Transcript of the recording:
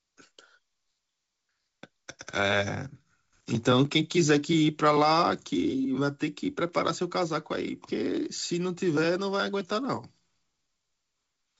É, então, quem quiser que ir pra lá, que vai ter que preparar seu casaco aí, porque se não tiver, não vai aguentar, não.